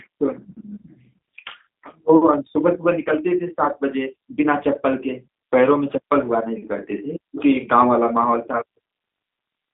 तो हम लोग सुबह सुबह निकलते थे सात बजे बिना चप्पल के पैरों में चप्पल हुआ नहीं करते थे क्योंकि गांव वाला माहौल था